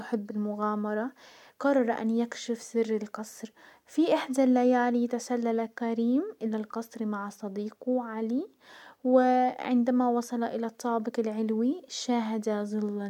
ويحب المغامرة، قرر ان يكشف سر القصر. في احدى الليالي تسلل كريم الى القصر مع صديقه علي وعندما وصل الى الطابق العلوي شاهد زلا